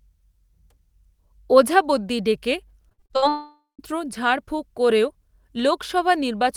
ওঝাবদ্যি ডেকে, তন্ত্রমন্ত্র ঝাড়ফূঁক করেও, লোকসভা নির্বাচনে